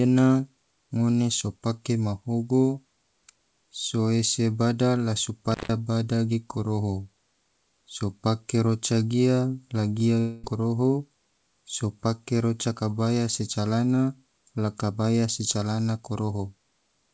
gena ngone so pake mahogo so ese bada la supaya bada ge koroho, so pake roca gia la gia koroho, so pake roca kabaya se calana la kabaya se calana koroho,